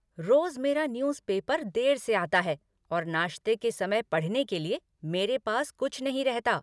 रोज मेरा newspaper देर से आता है और नाश्ते के समय पढ़ने के लिए मेरे पास कुछ नहीं रहता।